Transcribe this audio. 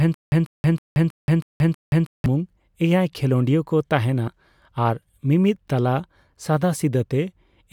ᱥᱩᱢᱩᱝ ᱮᱭᱟᱭ ᱠᱷᱮᱞᱚᱸᱰᱤᱭᱟ ᱠᱚ ᱛᱟᱸᱦᱮᱱᱟ, ᱟᱨ ᱢᱤᱢᱤᱫ ᱛᱟᱞᱟ ᱥᱟᱫᱟᱥᱤᱫᱟᱹ ᱛᱮ